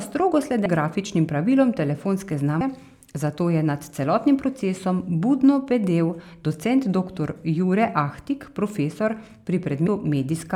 strogo sledenje grafičnim pravilom telefonske znamke, zato je nad celotnim procesom budno bedel docent doktor Jure Ahtig, profesor pri predmetu medijska